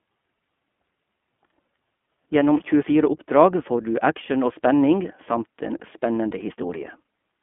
Gjennom 24 oppdrag får du action og spenning samt en spennende historie.